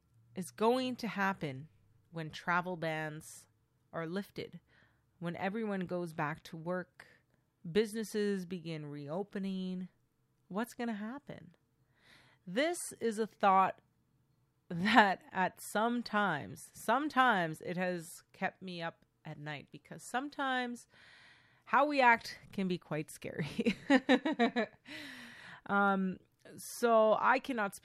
is going to happen when travel bans are lifted? When everyone goes back to work, businesses begin reopening, what's going to happen? This is a thought that at some times, sometimes it has kept me up at night because sometimes how we act can be quite scary. um, so I cannot